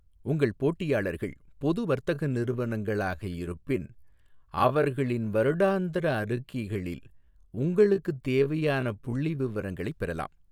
உங்கள் போட்டியாளர்கள் பொது வர்த்தக நிறுவனங்களாக இருப்பின், அவர்களின் வருடாந்திர அறிக்கைகளில் உங்களுக்குத் தேவையான புள்ளிவிவரங்களைப் பெறலாம்,